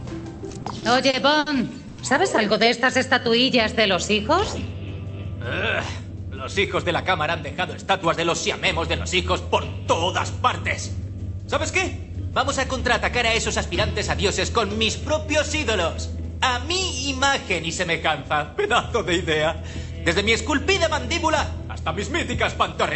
Oye, Bon, ¿sabes algo de estas estatuillas de los hijos? los hijos de la cámara han dejado estatuas de los siamemos de los hijos por todas partes. ¿Sabes qué? Vamos a contraatacar a esos aspirantes a dioses con mis propios ídolos. A mi imagen y semejanza. Pedazo de idea. Desde mi esculpida mandíbula hasta mis míticas pantorrillas.